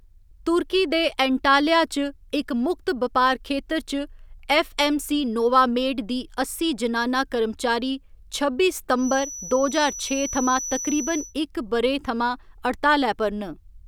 तुर्की दे एंटाल्या च इक मुक्त बपार खेतर च, ऐफ्फ.ऐम्म.सी नोवामेड दी अस्सी जनाना कर्मचारी छब्बी सितंबर, दो ज्हार छे थमां तकरीबन इक ब'रें थमां हड़तालै पर न।